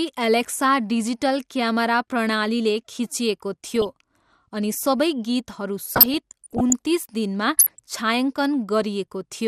Alexa digital camera प्रणालीले खिचिएको थियो अनि सबै गीतहरूसहित उन्तिस दिनमा छायाङ्कन गरिएको थियो।